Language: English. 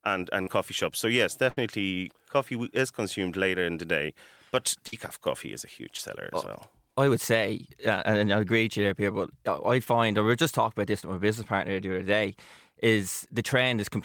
and, and coffee shops. So, yes, definitely coffee is consumed later in the day, but decaf coffee is a huge seller as oh. well. I would say, uh, and I agree with you there, Peter. but uh, I find, or we were just talking about this with my business partner the other day, is the trend is